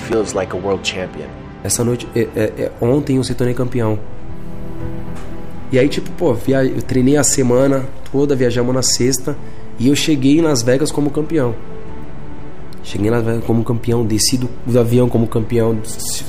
feels like a world champion. Essa noite, é, é, é, ontem eu se tornei campeão. E aí, tipo, pô, via... eu treinei a semana toda, viajamos na sexta. E eu cheguei em Las Vegas como campeão. Cheguei em Las Vegas como campeão, desci do, do avião como campeão, subi